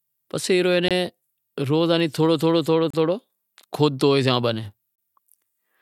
پسے روز تھوڑو تھوڑو کھدتو ہوسے آنباں نیں